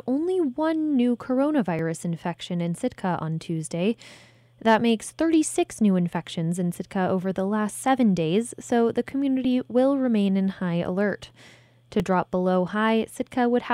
only one new coronavirus infection in Sitka on Tuesday. That makes 36 new infections in Sitka over the last seven days, so the community will remain in high alert. To drop below high, Sitka would have